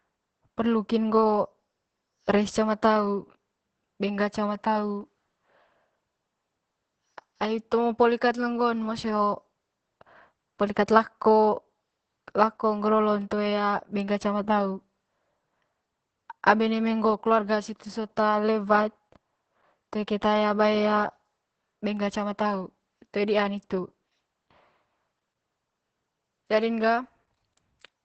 Perlu kin ngo reis cama tau beng'a cama tau ai ngo'o hitu poli kat le ngo'o mose ho'o poli kat lako, lako nger olon toe bae beng'a cama tau aben eme ngo keluarga situ sot lewat toe keta bae beng'a cama tau toe di'an ngitu jading ga